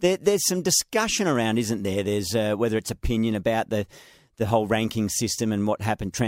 There, there's some discussion around, isn't there? There's uh, whether it's opinion about the the whole ranking system and what happened